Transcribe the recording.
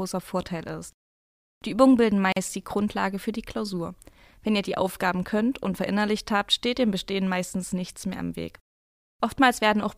großer Vorteil ist. Die Übungen bilden meist die Grundlage für die Klausur. Wenn ihr die Aufgaben könnt und verinnerlicht habt, steht dem Bestehen meistens nichts mehr im Weg. Oftmals werden auch